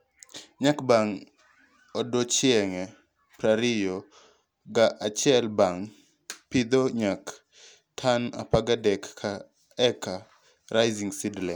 Nyak bang odiochienge prariyo ga achiel bang pitho- nyak: tan apagadek ka eka Raising Seedling